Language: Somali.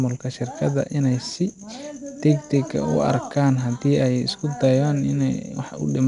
maamulka shirkadda inay si degdeg ah u arkaan haddii la isku dayo wax u dhimista